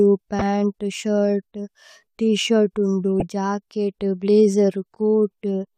പന്ത്, shirt, T-shirt. ഉന്ദു jacket, blazer, ചോഅത്,